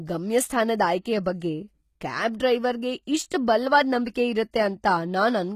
ಗಮ್ಯಸ್ಥಾನದ್ ಆಯ್ಕೆಯ ಬಗ್ಗೆ ಕ್ಯಾಬ್ ಡ್ರೈವರ್ಗೆ ಇಷ್ಟ್ ಬಲ್ವಾದ ನಂಬಿಕೆ ಇರುತ್ತೆ ಅಂತ ನಾನ್